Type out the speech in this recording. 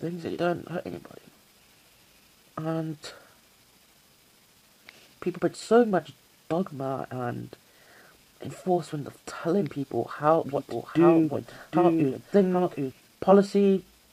things that don't hurt anybody. And people put so much dogma and enforcement of telling people how what to do and how to think policy